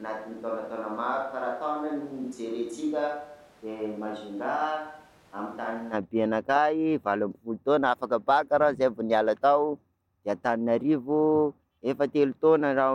anatin'ny taonataona maro fa raha taona no jerentsika de Majunga amy tany nahabe anakahy, valo ambin'ny folo taona afaka baka raha zay vao niala tao de Antananarivo, efa telo taona r'aho